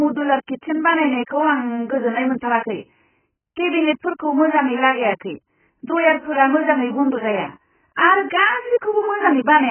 मडुलार kitchen बानायनायखौ आं गोजोन्नाय मोनथाराखै। केबिनेटफोरखौ मोजाङै लागायाखै, ड्रयारफोरा मोजाङै बन्द जाया, आरो गासैखौबो मोजाङै